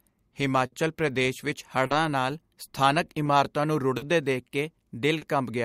ਹਿਮਾਚਲ ਪ੍ਰਦੇਸ਼ ਵਿੱਚ ਹੜ੍ਹਾਂ ਨਾਲ ਸਥਾਨਕ ਇਮਾਰਤਾਂ ਨੂੰ ਰੁੜ੍ਹਦੇ ਦੇਖ ਕੇ ਦਿਲ ਕੰਬ ਗਿਆ।